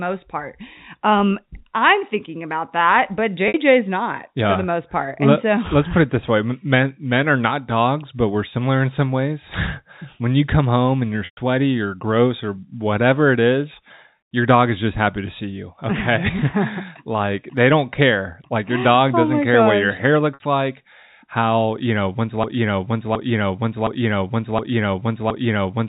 most part. Um, I'm thinking about that, but JJ's not yeah. for the most part. And Let, so let's put it this way men, men are not dogs, but we're similar in some ways. when you come home and you're sweaty or gross or whatever it is, your dog is just happy to see you. Okay. like they don't care. Like your dog oh doesn't oh care gosh. what your hair looks like, how, you know, when's the last